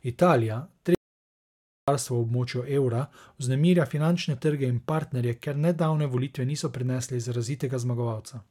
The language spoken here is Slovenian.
Italija, tretje gospodarstvo v območju evra, vznemirja finančne trge in partnerje, ker nedavne volitve niso prinesle izrazitega zmagovalca.